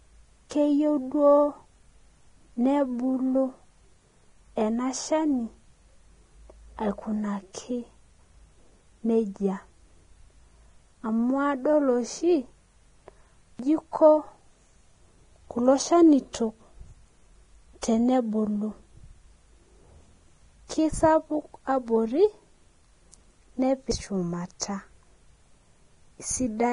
keyieu duo nebulu ena Shani aikunaki nejia. amu adol oshi iji Iko kulo shanitok, tenebulu. kisapuk abori. nepir shumata.